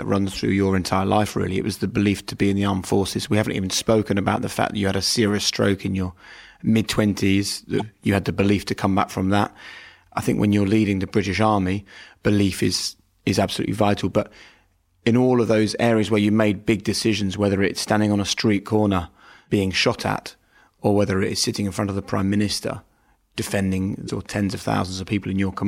that runs through your entire life. Really, it was the belief to be in the armed forces. We haven't even spoken about the fact that you had a serious stroke in your mid twenties that You had the belief to come back from that. I think when you're leading the British Army, belief is is absolutely vital. But in all of those areas where you made big decisions, whether it's standing on a street corner being shot at, or whether it is sitting in front of the Prime Minister defending the or tens of thousands of people in your